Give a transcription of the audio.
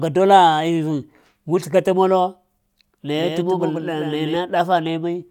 kadola ivən gul sləgata molo naye təmogal nayana ɗafa ne meɗ,